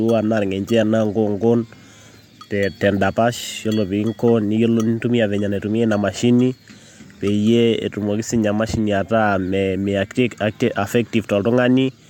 duo enaa irng'enche enaa inkoonkon tendapasha ore piinko enintumia ina mashini peyie etumoki sininye emashini ataa effective toltung'ani